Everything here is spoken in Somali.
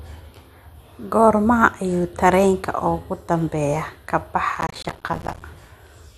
Goorma ayuu tareenka ugu dambeeya ka baxaa shaqada?